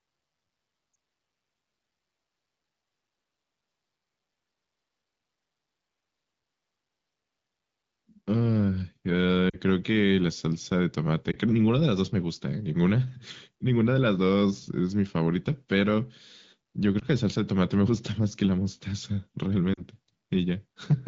Ah, eh, creo que la salsa de tomate, creo- ninguna de las dos me gusta, ¿eh? Ninguna, ninguna de las dos es mi favorita, pero yo creo que la salsa de tomate me gusta más que la mostaza, realmente. Y ya.